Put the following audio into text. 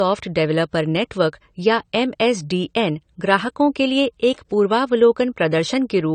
developer network या M S D N ग्राहकों के लिए एक पूर्वावलोकन प्रदर्शन के